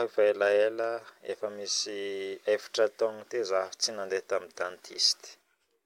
efa elaela efa misy 4 taogno teo zaho tsy nadeha tamin'ny dentiste